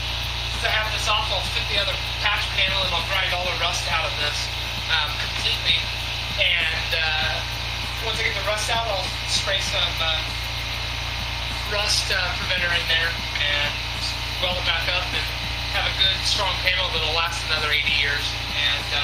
since I have this off, I'll fit the other patch panel and I'll grind all the rust out of this um, completely. And uh, once I get the rust out, I'll spray some uh, rust uh, preventer in there and weld it back up and have a good, strong panel that'll last another 80 years. And